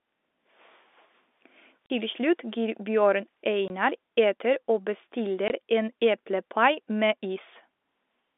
Til slutt gir Bjørn Einar etter og bestiller en eplepai med is.